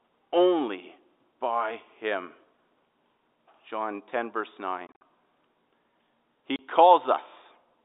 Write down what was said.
only by Him. John 10, verse 9. He calls us,